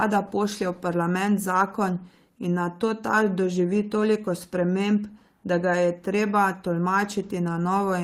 vlada pošlje v parlament zakon in nato ta doživi toliko sprememb, da ga je treba tolmačiti na novo,